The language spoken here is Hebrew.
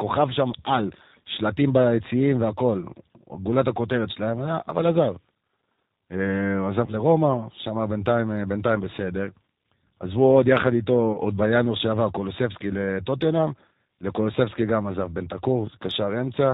כוכב שם על, שלטים ביציעים והכול. גולת הכותרת שלהם, אה, אבל עזב. אה, הוא עזב לרומא, שם בינתיים, אה, בינתיים בסדר. עזבו עוד יחד איתו, עוד בינואר שעבר, קולוספסקי לטוטנאם. לקולוספסקי גם עזב בן תקור, קשר אמצע.